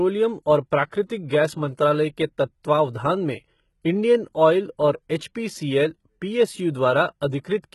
petroleum और प्राकृतिक gas मंत्रालय के तत्वावधान में इंडियनऑयल और एचपीसीएल, पीएसयू द्वारा अधिकृत